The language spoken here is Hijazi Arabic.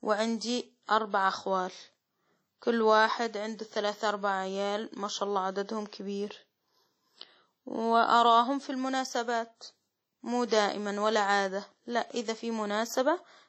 وعندي أربع أخوال، كل واحد عنده ثلاث أربع عيال ما شا الله عددهم كبير، وأراهم في المناسبات، مو دائما ولا عادة، لا إذا في مناسبة